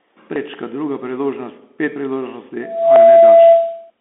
Prečka, druga priložnost, pet priložnosti, a ga ne daš.